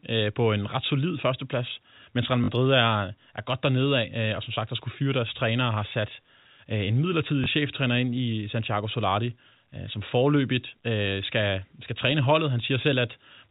øh, på en ret solid førsteplads, mens Real Madrid er, er godt dernede af, øh, og som sagt har skulle fyre deres træner og har sat øh, en midlertidig cheftræner ind i Santiago Solari, Øh, som forløbigt øh, skal, skal træne holdet. Han siger selv, at